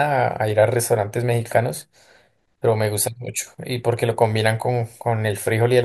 a, a ir a restaurantes mexicanos, pero me gustan mucho. Y porque lo combinan con, con el frijol y el